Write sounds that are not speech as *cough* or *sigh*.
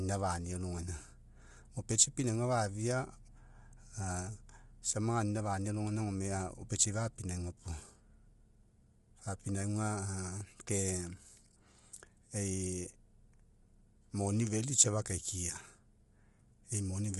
anina fani alogaina, opetsi pinauga fafia *hesitation* sama anina fani alogaina gome opetsi ai fapinauga puo, fapinauga ke e'i moni *unintelligible* safa akaikia, e'i moni *unintelligible*